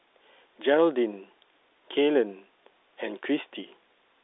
Jeraldine Kalen and Kristi